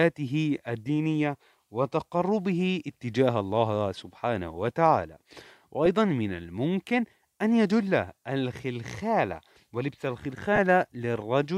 حياته الدينية وتقربه اتجاه الله سبحانه وتعالى وأيضا من الممكن أن يدل الخلخالة ولبس الخلخالة للرجل